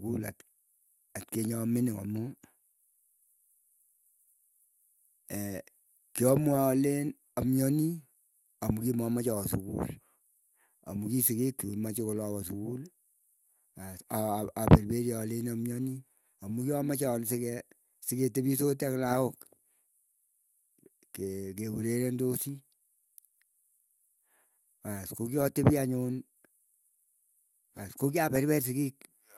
sukul a atkinye amining amuu, kiamue alen amianii amuu kimomoche awoo sukul. Amuu kisigiikchu komeche kole awoo sukuli paas aperperii alechinii amianii, amuu kiamache ale sige sige tepisoti ak lagook kee keurerendosi. Paas kogiatepi anyun, pas kokiaperper sigik